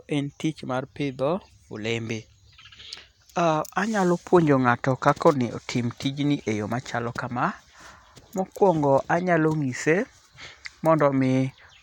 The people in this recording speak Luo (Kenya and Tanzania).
en tich mar pidho olembe. Anyalo puonjo ng'ata kaka onego otim tijni e yo machalo kama: Mokwongo anyalo ng'ise mondo omi